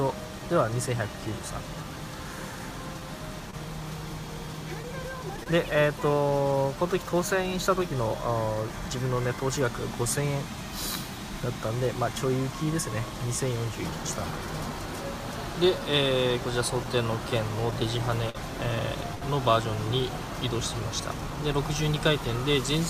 上では2193で、えっ、ー、と、この時当選した時のあ自分のね、投資額が5000円だったんで、まあ、ちょい行きですね。2041した。で、えー、こちら想定の件のデジハネ、えー、のバージョンに移動してみました。で、62回転で、前